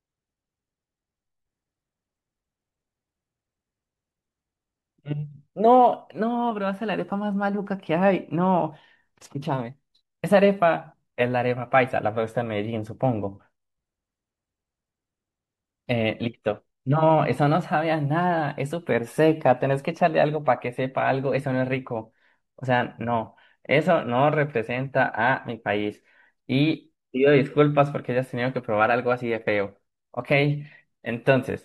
Mm, No, no, probaste la arepa más maluca que hay. No, escúchame. Esa arepa es la arepa paisa, la probaste en Medellín, supongo. Eh, listo. No, eso no sabía nada, es súper seca, tenés que echarle algo para que sepa algo, eso no es rico. O sea, no, eso no representa a mi país. Y pido disculpas porque hayas tenido que probar algo así de feo. Ok, entonces,